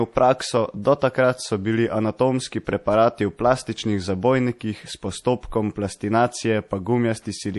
prakso, do takrat so bili anatomski preparati v plastičnih zabojnikih, s postopkom plastinacije pa gumijast